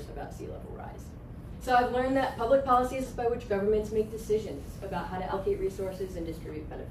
about sea level rise. So I've learned that public policy is by which governments make decisions about how to allocate resources and distribute benefits.